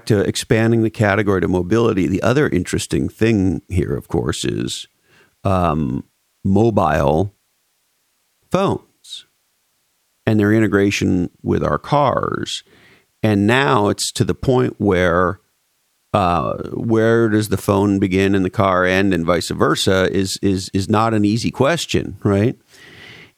to expanding the category to mobility, the other interesting thing here, of course, is um, mobile phones and their integration with our cars. And now it's to the point where uh, where does the phone begin and the car end, and vice versa, is is is not an easy question, right?